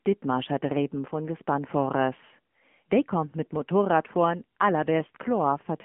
Dittmarscher Reben von gespannt vorres. Dey kommt mit Motorrad vorn, allerbest Chlor, vertellt